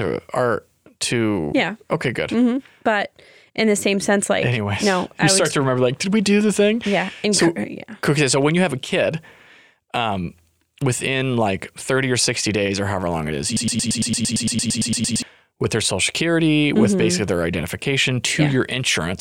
to our to yeah. Okay, good. Mm-hmm. But in the same sense, like anyway, no, I start would, to remember like, did we do the thing? Yeah. In, so, yeah. Okay, so when you have a kid, um, within like thirty or sixty days or however long it is, you with their social security, mm-hmm. with basically their identification to yeah. your insurance,